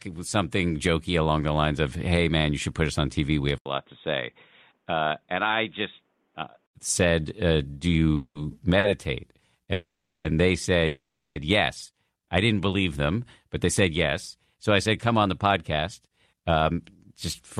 with something jokey along the lines of, "Hey, man, you should put us on TV. We have a lot to say." Uh, and I just uh, said, uh, "Do you meditate?" And they said, "Yes." I didn't believe them, but they said yes. So I said, "Come on the podcast." Um, just for,